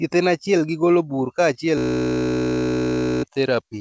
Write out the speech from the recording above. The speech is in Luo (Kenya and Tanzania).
Thieth en achiel gi golo bur kachiel radiotherapy